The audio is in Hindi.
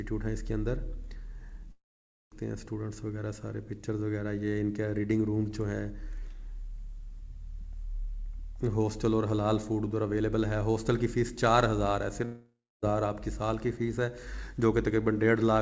इंस्टीट्यूट हैं इसके अंदर सकते हैं स्टूडेंट्स वगैरह सारे पिक्चर्स वगैरह ये इनके रीडिंग रूम जो है हॉस्टल और हलाल फूड उधर अवेलेबल है हॉस्टल की फ़ीस चार हज़ार है सिर्फ हज़ार आपकी साल की फ़ीस है जो कि तकरीबन डेढ़